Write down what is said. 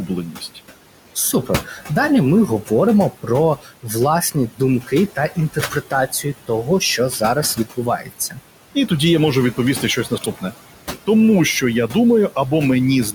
розгубленість. Супер. Далі ми говоримо про власні думки та інтерпретацію того, що зараз відбувається. І тоді я можу відповісти щось наступне. Тому що я думаю, або мені